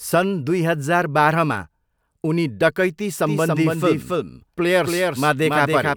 सन् दुई हजार बाह्रमा, उनी डकैतीसम्बन्धी फिल्म 'प्लेयर्स' मा देखापरे।